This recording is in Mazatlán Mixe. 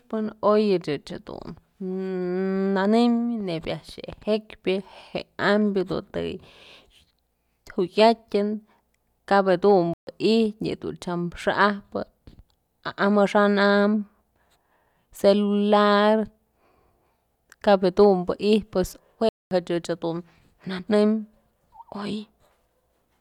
oy ëch jedun nënëm nebyë jekpyë je'e ambyë dun të jukyatyën kap jedunbë ijtyë yëdun tyam xa'ajpë amaxa'an am celular, kap jedumbë ijtyë pues jue chëch ëch nanëm oy.